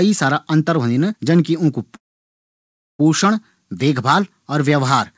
कई सारा अंतर होंदिन जन की ऊँकू पोषण, देखभाल और व्यवहार।